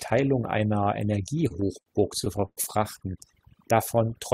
Abteilung einer Energiehochburg zu verfrachten – davon